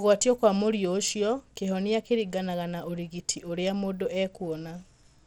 Kũgwatio kwa mũriũ ũcio kĩhonia kĩringanaga na ũrigiti ũrĩa mũndũ ekuona